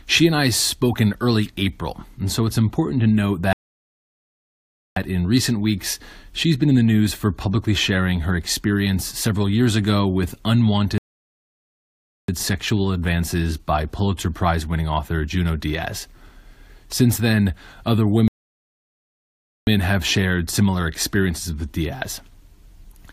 She and I spoke in early April, and so it's important to note that in recent weeks, she's been in the news for publicly sharing her experience several years ago with unwanted sexual advances by Pulitzer Prize winning author Junot Diaz. Since then, other women have shared similar experiences with Diaz.